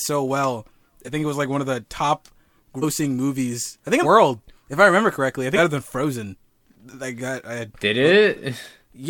so well. think it was like one of the top grossing movies, I think world, if I remember correctly. I think better than Frozen. Like I, I did it?